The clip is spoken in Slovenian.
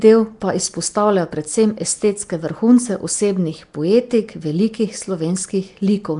del pa izpostavlja predvsem estetske vrhunce osebnih poetik velikih slovenskih